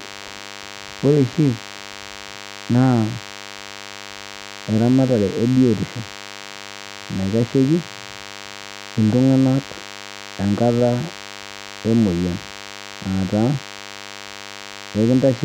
Ore shif naa eramatare ebiotisho naitashieki ltunganak enkata emoyian, aataa enkintashieki